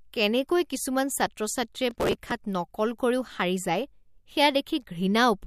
কেনেকৈ কিছুমান ছাত্ৰ ছাত্ৰীয়ে পৰীক্ষাত নকল কৰিও সাৰি যায় সেয়া দেখি ঘৃণা